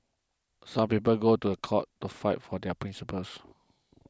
some people go to court to fight for their principles